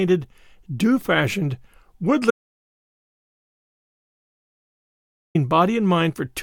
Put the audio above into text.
dew fashioned, woodland body and mind for two